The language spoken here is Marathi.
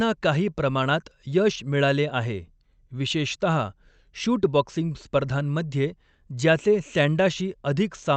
काही प्रमाणात यश मिळाले आहे, विशेषतहा शूट बॉक्सिंग स्पर्धांमध्ये, ज्याचे सँडाशी अधिक